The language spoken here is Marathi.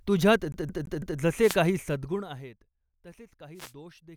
तुझ्यात जसे काही सद्गुण आहेत, तसेच काही दोषदेखील